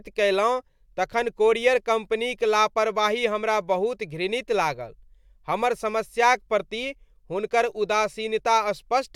कयलहुँ तखन कोरियर कम्पनीक लापरवाही हमरा बहुत घृणित लागल। हमर समस्याक प्रति हुनकर उदासीनता स्पष्ट